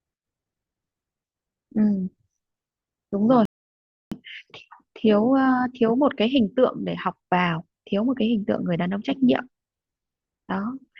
ừ đúng rồi thiếu ờ, thiếu một cái hình tượng để học vào thiếu một cái hình tượng người đàn ông trách nhiệm đó